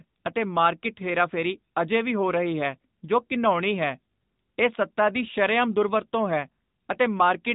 ਅਤੇ ਮਾਰਕੀਟ ਹੇਰਾਫੇਰੀ ਅਜੇ ਵੀ ਹੋ ਰਹੀ ਹੈ ਜੋ ਘਿਣਾਉਣੀ ਹੈ। ਇਹ ਸੱਤਾ ਦੀ ਸ਼ਰੇਆਮ ਦੁਰਵਰਤੋਂ ਹੈ ਅਤੇ ਮਾਰਕੀਟ